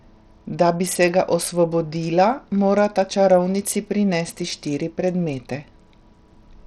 Da bi se ga osvobodila, morata čarovnici prinesti štiri predmete.